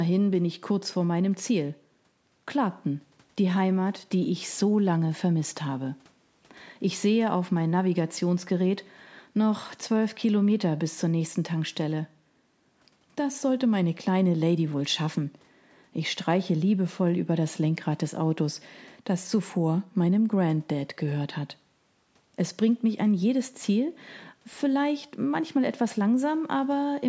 Immerhin bin ich kurz vor meinem Ziel. Clarkton, die Heimat, die ich so lange vermisst habe. Ich sehe auf mein Navigationsgerät noch zwölf Kilometer bis zur nächsten Tankstelle. Das sollte meine kleine Lady wohl schaffen. Ich streiche liebevoll über das Lenkrad des Autos, das zuvor meinem Granddad gehört hat. Es bringt mich an jedes Ziel, vielleicht manchmal etwas langsam, aber